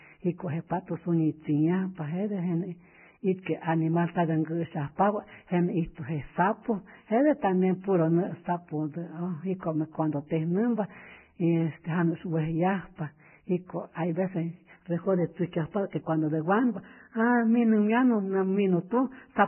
jiko' je patu sunyi tzinhyajpa jete jenä ij, itke' animal ntatä nkä'syajpapä, jenä ijtu je sapo jete tambien puro nä', jiko'me cuando tejnämpa y este janu'sy wejyajpa, jiko hay vece rejodetzäjkyajpatä que cuandodä wanpa, aj mij nä wyanu näm minu tuj